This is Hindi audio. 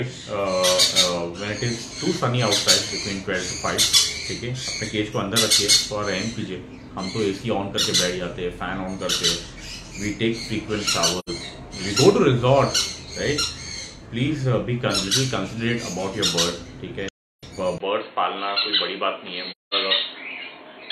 When it is too sunny outside between twelve to five ठीक है अपने केज को अंदर रखिए और रहम कीजिए हम तो एसी ऑन करके बैठ जाते हैं फैन ऑन करते हैं we take frequent showers, we go to resort, right? Please be uh, little considerate about your bird ठीक है बर्ड्स पालना कोई बड़ी बात नहीं है मगर uh,